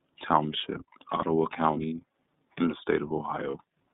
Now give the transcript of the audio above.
Township, Ottawa County in the state of Ohio.